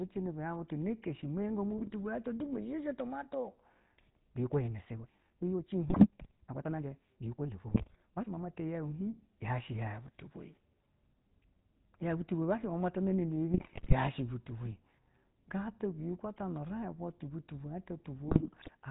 abiceni noko shi meyigo ata zha shi tumata, biyi kwo to ɛme isebwe. Iuya cihin agwatana nje biyikwo leofwu bwo, bu shimamata yeu ibwe hiin yashi yew ɛvwe twebweyi. Yashi mamata nana me yebe yashi ine vwe-twebweyi gata tiyikwo ta nu ram bwe to butu tu rain bwolo a